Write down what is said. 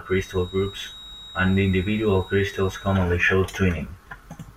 crystal groups, and individual crystals commonly show twinning.